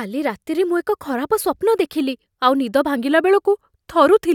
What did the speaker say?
କାଲି ରାତିରେ ମୁଁ ଏକ ଖରାପ ସ୍ୱପ୍ନ ଦେଖିଲି ଆଉ ନିଦ ଭାଙ୍ଗିଲା ବେଳକୁ ଥରୁଥିଲି।